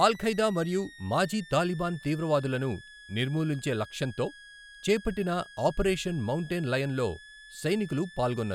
అల్ Qaeda మరియు మాజీ Taliban తీవ్రవాదులను నిర్మూలించే లక్ష్యంతో చేపట్టిన ఆపరేషన్ మౌంటైన్ లయన్లో సైనికులు పాల్గొన్నారు.